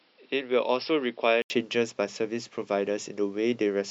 it will also require changes by service providers in the way they respond